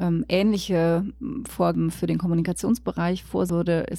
ähm, ähnliche Vorgaben für den Kommunikationsbereich vorsehen würde, ist